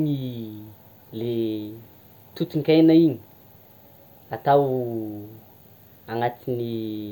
toton-kena iny, atao anatin'ny